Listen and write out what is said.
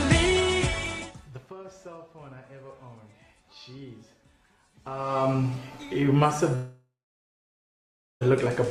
The first cell phone I ever owned, jeez. Um, it must have It looked like a